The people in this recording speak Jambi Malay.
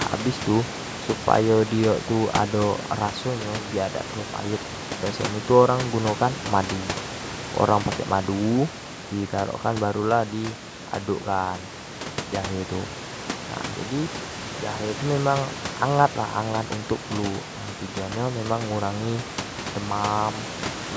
habis tu supayo dio tu ado raso nyo biak dak terlalu pahit biaso nyo tu orang guno kan madu, orang pake madu di tarok kan baru lah di aduk kan jahe tu, nah jadi jahe tu memang hangat lah hangat untuk flu, tujuan nyo memang ngurangi demam, apo